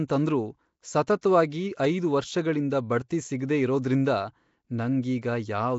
ಅನ್ ತಂದ್ರೂ ಸತತವಾಗಿ ಐದು ವರ್ಷಗಳಿಂದ ಬಡ್ತಿ ಸಿಗ್ದೆ ಇರೋದ್ದ್ರಿಂದ ನಂಗ್ ಈಗ